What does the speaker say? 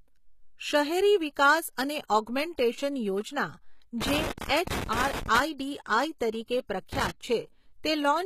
શહેરી વિકાસ અને ઔગ્મેનટેશન યોજના જે એચઆરઆઇડીઆઈ તરીકે પ્રખ્યાત છે, તે લોન્ચ